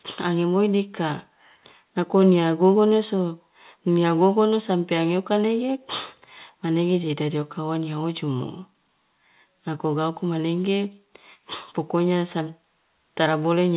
ange moi dika, nako nia gogono so nia gogono sampe ange oka nege manege je dadi oka o nia ojomo, nako gauku manege pokonya sam tara bole